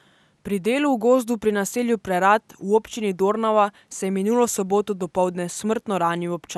Pri delu v gozdu pri naselju Prerad v občini Dornava se je minulo soboto dopoldne smrtno ranil